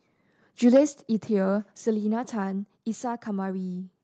Jules Itier Selena Tan Isa Kamari